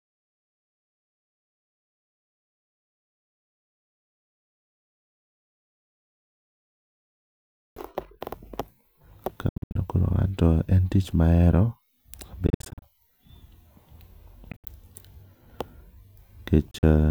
kamano, en tich ma ahero kabisa nikech